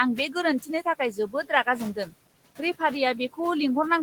आं बे गोरोन्थिनि थाखाय जोबोद रागा जोंदों! रेफारिया बेखौ लिंहरनांगौमोन!